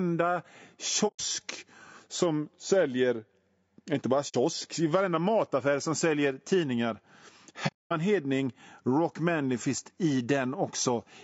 kiosk som säljer inte bara kiosk, i varenda mataffär som säljer tidningar. Herman Hedning, Rock Manifest i den också.